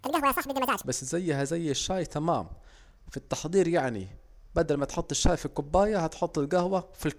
الجهوة يا صاحبي دي مزاج بس زيها زي الشاي تمام، في التحضير يعني، بدل ما تحط الشاي في الكوباية هتحط الجهوة في